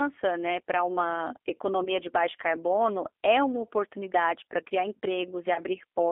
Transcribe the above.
né, para uma economia de baixo carbono é uma oportunidade para criar empregos e abrir